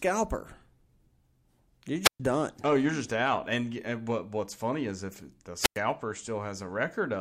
scalper, you're just done. Oh, you're just out. And, and what what's funny is if the scalper still has a record